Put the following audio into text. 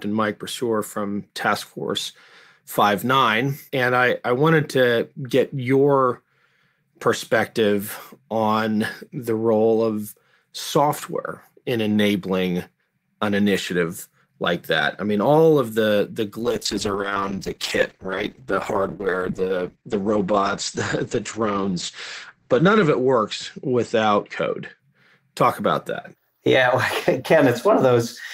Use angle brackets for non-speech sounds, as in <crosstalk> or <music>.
Mike Brasseur from Task Force 59, and I, I wanted to get your perspective on the role of software in enabling an initiative like that. I mean, all of the the glitz is around the kit, right? The hardware, the the robots, <laughs> the, the drones, but none of it works without code. Talk about that. Yeah, <laughs> well, Ken, it's one of those.